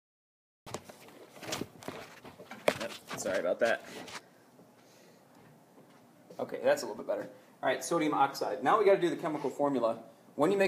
Yep, sorry about that. Okay, that's a little bit better. All right, sodium oxide. Now we got to do the chemical formula. When you make